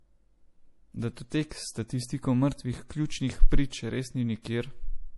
Datotek s statistiko mrtvih ključnih prič res ni nikjer?